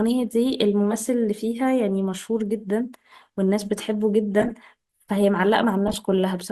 الأغنية دي الممثل اللي فيها يعني مشهور جدا والناس بتحبه جدا فهي معلقة مع الناس كلها بسبب